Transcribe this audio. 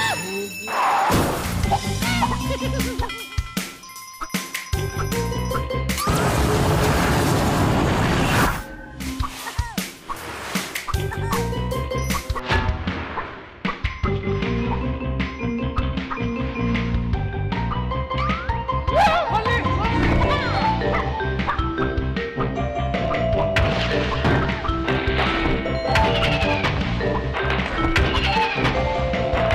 Ah!